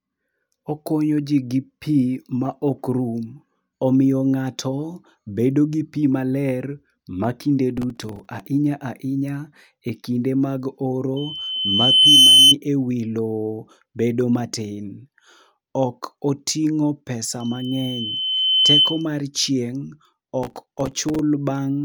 Okonyo ji gi pi ma ok rum, omiyo ng'ato bedo gi pi maler ma kinde duto. Ahinya ahinya e kinde mag oro ma pi mani e wi lowo bedo matin. Ok oting'o psa mang'eny, teko mar chieng' ok ochul bang'